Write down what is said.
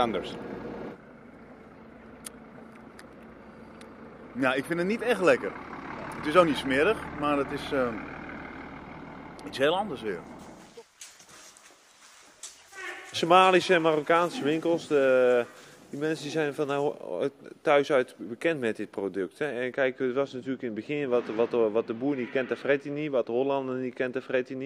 anders. Nou, ik vind het niet echt lekker. Het is ook niet smerig, maar het is ehm, iets heel anders weer. Somalische en Marokkaanse winkels, de, die mensen zijn van nou, thuis uit bekend met dit product. Hè. En kijk, het was natuurlijk in het begin wat, wat, wat de boer niet kent, dat vreet hij niet. Wat de Hollander niet kent, dat vreet hij